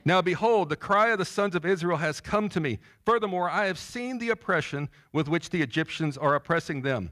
Now behold, the cry of the sons of Israel has come to me. Furthermore, I have seen the oppression with which the Egyptians are oppressing them.